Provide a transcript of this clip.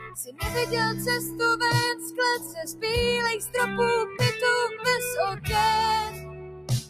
si neviděl cestu ven z klece z bílých stropů bytu bez oken.